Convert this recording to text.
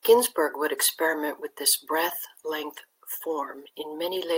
Ginsberg would experiment with this breath-length form in many